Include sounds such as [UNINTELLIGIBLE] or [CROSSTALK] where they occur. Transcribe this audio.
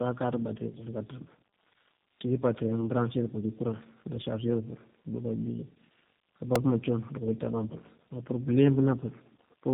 porëtabël káaţ batëri pokoo díká táb. Pánţíij batëri, amëëmbëraŋësir du kúraŋ pëëtáb, këësarësir pël [UNINTELLIGIBLE] aampáakëëm acum, këëruka tamban pël. Pur pëëleempëna pël fok